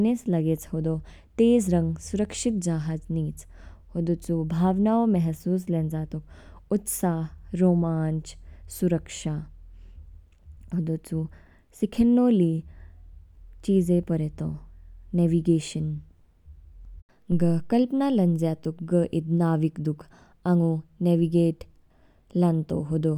हने लागेच, होदो तेज रंग सुरक्षित जहाज नीच। हुदो चु भावनाव महसूस लन्जा तो, उत्साह रोमांच, सुरक्षा। हुदो चु सिखनो ली चीज़े परेतो, नेविगेशिन। ग कल्पना लन्जा तोक, ग इदनाविक दु, आंगु नेविगेशिन, लन्तो हुदो